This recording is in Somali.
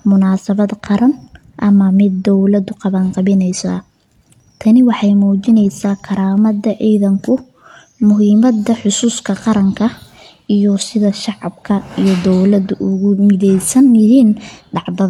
munaasabad qaran ama mid ay dowladda qabanqaabisay. Tani waxay muujinaysaa karaamada ciidanka, muhiimadda xuska qaranka, iyo sida shacabka iyo dowladda ugu midaysan yihiin dacdada.